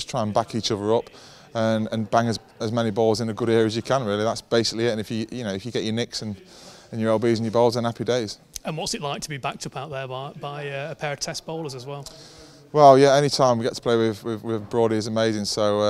try and back each other up, and and bang as as many balls in a good area as you can. Really, that's basically it. And if you you know if you get your nicks and and your lbs and your bowls, then happy days. And what's it like to be backed up out there by, by uh, a pair of test bowlers as well? Well, yeah, any time we get to play with with, with Broady is amazing. So.